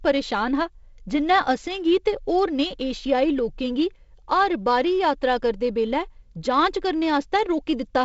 परेशान हा, जि'न्नै असेंगी ते होरनें एशियाई लोकें गी हर बारी यात्रा करदे बेल्लै जांच करने आस्तै रोकी दित्ता